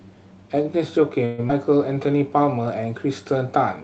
Agnes Joaquim Michael Anthony Palmer and Kirsten Tan